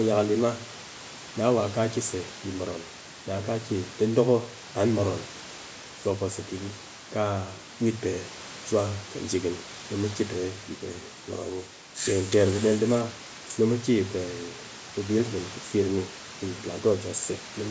yakal di ma daa wa ka ki se yi moron, na ka ki nidoko an moron, bokos se ting, ka a wit pe, har kɨjikin be mo ki pe moron ni, pe teer ma be nu mu ki pe yi yil mun ku ffir ni yi platou jos se, nu